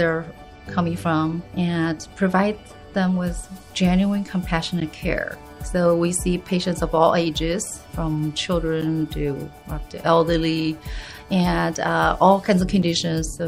they're coming from and provide them with genuine compassionate care. So we see patients of all ages, from children to up to elderly, and uh, all kinds of conditions. So